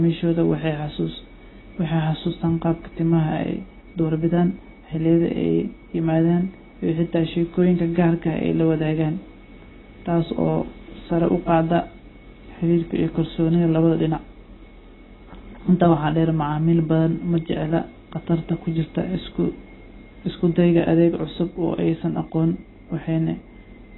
macamishodha waxay hasusan qabka timaha ay doorbidhan xiliyada ay imadhan oo ay hita shekoyinka gaarka ax lawadhagan taas oo sara uqada xirirka iya kalsonidha lawadha dinaca inta waxa deer macaamil badhan majecla qatarta kujurta iskudayga adeega cusub oo aysan aqon waxena